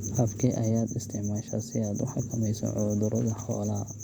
Habkee ayaad isticmaashaa si aad u xakamayso cudurada xoolaha?